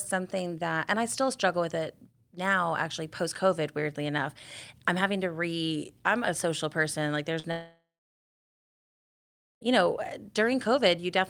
something that, and I still struggle with it now actually post covid weirdly enough i'm having to re i'm a social person like there's you know during covid you definitely